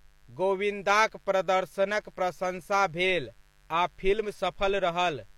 गोविन्दाक प्रदर्शनक प्रशन्सा भेल आ फिल्म सफल रहल।